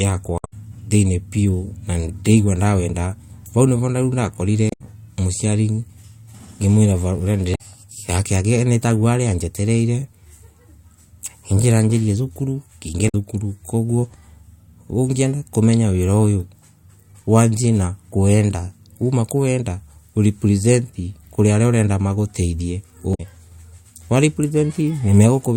yakwa thini pio, na ngigua dawenda, vau nivo nakorire muciari ngimwela uria ndireda nake ni taka ambetererete akimbira njaria sukulu ngisaria cukulu na kumenya wire na uka urepresent kwi aria urenda mawimenye. Warepresent nikagukuva